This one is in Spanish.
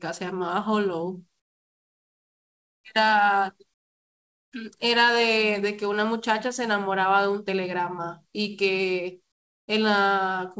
se llamaba Hollow. Era, era de, de que una muchacha se enamoraba de un telegrama y que en la,